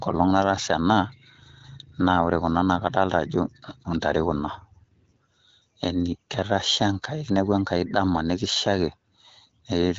enkolong nataasa ena, naa ore kuna kadalta ajo intare kuna. Yani ketasha Enkai kinepua Enkai dama nikishaiki, etaata